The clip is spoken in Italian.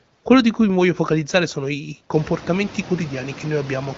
quello di cui mi voglio focalizzare sono i comportamenti quotidiani che noi abbiamo